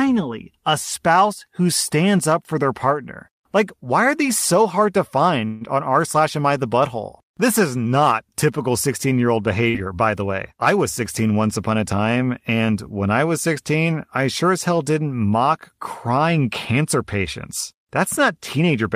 finally, a spouse who stands up for their partner. Like, why are these so hard to find on r slash am I the butthole? This is not typical 16 year old behavior, by the way. I was 16 once upon a time, and when I was 16, I sure as hell didn't mock crying cancer patients. That's not teenager